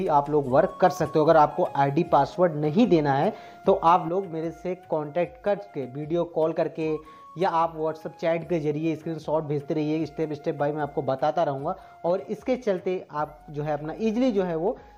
आप लोग वर्क कर सकते हो अगर आपको आईडी पासवर्ड नहीं देना है तो आप लोग मेरे से कांटेक्ट करके वीडियो कॉल करके या आप व्हाट्सअप चैट के जरिए स्क्रीनशॉट भेजते रहिए स्टेप स्टेप बाय मैं आपको बताता रहूँगा और इसके चलते आप जो है अपना ईजिली जो है वो